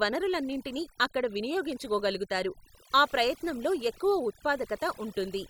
వనరులన్నింటినీ అక్కడ వినియోగించుకోగలుగుతారు, ఆ ప్రయత్నంలో ఎక్కువ ఉత్పాదకత ఉంటుంది.